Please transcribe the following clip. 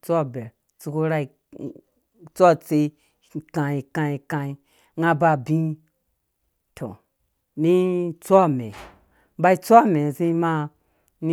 tsu amɛ tsuku rha tsu atsei kãĩ kãĩ kãĩ nga ba abĩĩ mi tsu amɛ mba tsu amɛ zĩ maa mi